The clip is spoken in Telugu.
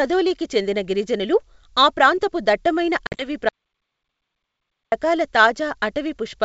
ఝదోలీకి చెందిన గిరిజనులు ఆ ప్రాంతపు దట్టమైన అటవీ రకాల తాజా అటవీ